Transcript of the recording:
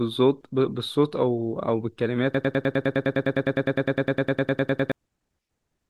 بالصوت ب- بالصوت او او بالكلمات